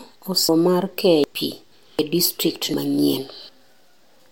osingo mar keyo pii e distrikt manyein.